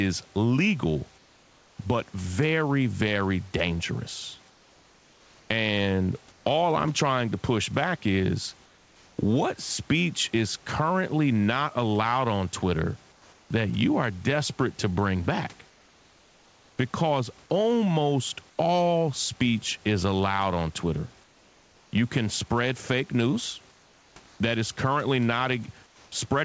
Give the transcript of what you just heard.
is legal, but very, very dangerous. And all I'm trying to push back is what speech is currently not allowed on Twitter that you are desperate to bring back? Because almost all speech is allowed on Twitter. You can spread fake news that is currently not a, spreading